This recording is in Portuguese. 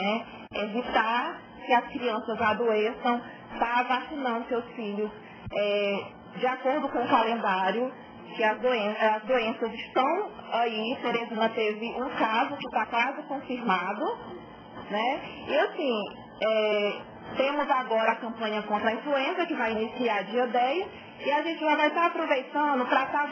Né? Evitar que as crianças adoeçam, estar vacinando seus filhos é, de acordo com o calendário, que as, as doenças estão aí, Teresina teve um caso que está quase confirmado, né? E assim, é, temos agora a campanha contra a influenza, que vai iniciar dia 10, e a gente já vai estar aproveitando para estar tá